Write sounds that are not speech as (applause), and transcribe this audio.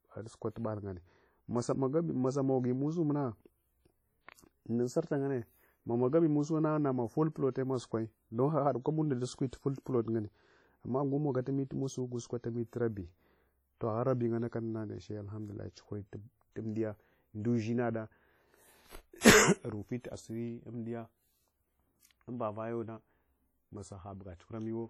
a tubal nganna masa mugi musumuna ansarta nganne, mamagabi musuwuna mamama full plote sukwaya ɗun aha kwaba madaskwi full plot nganne amma nagu magatami musu nagu sukwatami rabi toh. Agha rabi ngannena neche alhamdulillahi tsuhuri umƌiya nɗushinaɗa (hesitation) rufit asiri amɗdiya amba vayuna masaha buga ɗsuhuramiwo